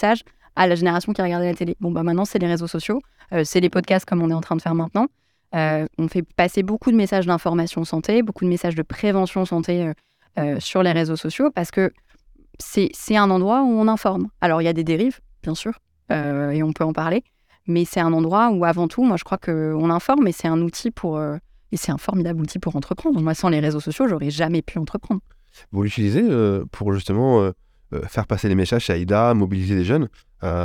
messages à la génération qui regardait la télé. Bon, bah maintenant, c'est les réseaux sociaux, c'est les podcasts comme on est en train de faire maintenant. on fait passer beaucoup de messages d'information santé, beaucoup de messages de prévention santé sur les réseaux sociaux parce que c'est un endroit où on informe. Alors, il y a des dérives, bien sûr, euh, et on peut en parler, mais c'est un endroit où, avant tout, moi, je crois qu'on informe et c'est un outil pour. Euh, et c'est un formidable outil pour entreprendre. Moi, sans les réseaux sociaux, j'aurais jamais pu entreprendre. Vous l'utilisez euh, pour justement faire passer les messages à AIDA, mobiliser les jeunes,